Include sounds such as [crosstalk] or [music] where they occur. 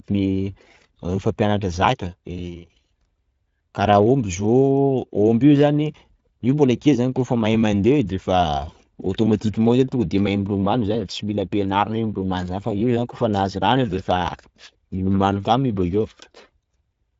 mifampi- [hesitation] mifampianatra zaka e, karah omby zô, omby io zany, io mbola kely zany kôfa mahay mandeha de efa automatiquement io tonga de mahay milomano zany ai, tsy mila ampianarina io, milomano zany fa io zany kôfa nahazo rano de efa milomano kamy i bakeo.